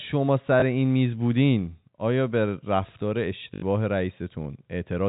شما سر این میز بودین آیا به رفتار اشتباه رئیستون اعتراض